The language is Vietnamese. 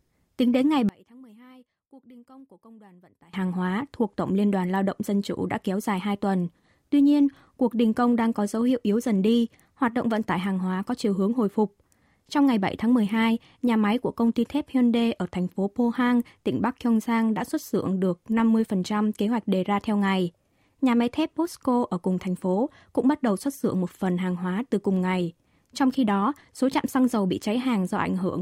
Tính đến ngày 7 tháng 12, cuộc đình công của Công đoàn Vận tải Hàng hóa thuộc Tổng Liên đoàn Lao động Dân chủ đã kéo dài 2 tuần. Tuy nhiên, cuộc đình công đang có dấu hiệu yếu dần đi, hoạt động vận tải hàng hóa có chiều hướng hồi phục. Trong ngày 7 tháng 12, nhà máy của công ty thép Hyundai ở thành phố Pohang, tỉnh Bắc Gyeongsang đã xuất xưởng được 50% kế hoạch đề ra theo ngày. Nhà máy thép Posco ở cùng thành phố cũng bắt đầu xuất xưởng một phần hàng hóa từ cùng ngày. Trong khi đó, số trạm xăng dầu bị cháy hàng do ảnh hưởng